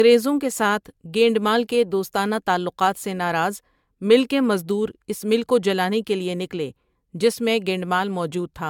انگریزوں کے ساتھ گینڈمال کے دوستانہ تعلقات سے ناراض مل کے مزدور اس مل کو جلانے کے لیے نکلے جس میں گینڈمال موجود تھا،